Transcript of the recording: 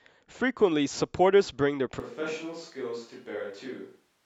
frequently supporters bring their professional skills to bear too